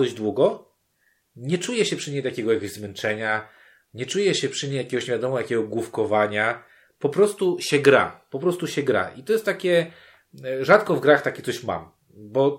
dość długo, nie czuje się przy niej takiego jakiegoś zmęczenia, nie czuje się przy niej jakiegoś nie wiadomo jakiego główkowania. Po prostu się gra, po prostu się gra. I to jest takie, e, rzadko w grach takie coś mam, bo